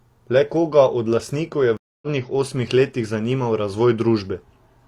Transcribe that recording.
Le koga od lastnikov je zadnjih osmih letih zanimal razvoj družbe?